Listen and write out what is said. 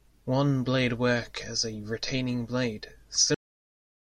One blade work as a retaining blade, simply